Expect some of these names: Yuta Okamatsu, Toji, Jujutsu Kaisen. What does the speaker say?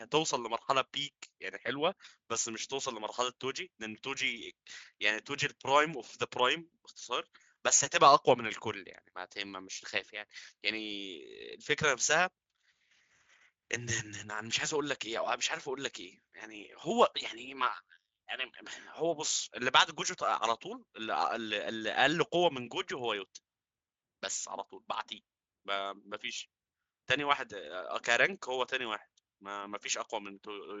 هتوصل لمرحله بيك يعني حلوه بس مش توصل لمرحله توجي لان توجي يعني توجي البرايم اوف ذا برايم باختصار بس هتبقى اقوى من الكل يعني ما تهم مش خايف يعني يعني الفكره نفسها ان ان إن انا مش عايز اقول لك ايه او مش عارف اقول لك ايه يعني هو يعني ما يعني هو بص اللي بعد جوجو على طول اللي, اللي اللي اقل قوه من جوجو هو يوتا بس على طول بعديه ما ما فيش تاني واحد آه، كرانك هو تاني واحد ما ما فيش اقوى من تو- يوتا